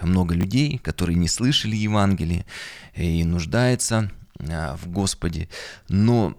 много людей, которые не слышали Евангелие и нуждаются а, в Господе, но